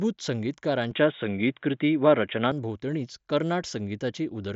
अदभूत संगीतकारांच्या संगीत कृतीं वा रचनांभोंवतणीच कर्नाट संगीताची